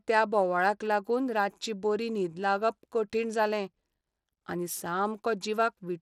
त्या बोवाळाक लागून रातची बरी न्हीद लागप कठीण जालें, आनी सामको जिवाक